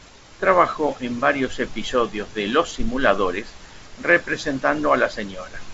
Trabajó en varios episodios de "Los Simuladores", representando a la Sra.